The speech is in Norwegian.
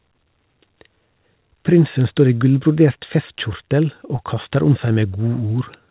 Prinsen står i gullbrodert festkjortel og kaster om seg med godord.